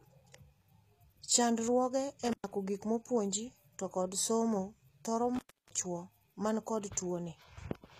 chandruoge mako gikmaopuonji to kod somo thoro chuo manikod tuoni.